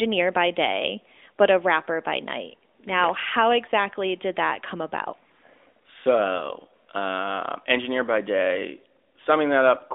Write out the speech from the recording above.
engineer by day, but a rapper by night. Now, how exactly did that come about? So, uh, engineer by day, summing that up